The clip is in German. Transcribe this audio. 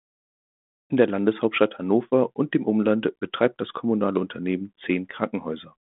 In der Landeshauptstadt Hannover und dem Umland betreibt das kommunale Unternehmen zehn Krankenhäuser.